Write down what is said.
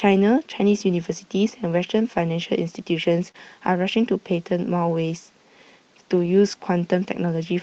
China Chinese universities and western financial institutions are rushing to patent more ways to use quantum technology